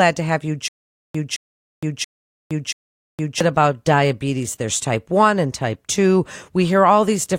glad to have you join about diabetes. There's type 1 and type 2. We hear all these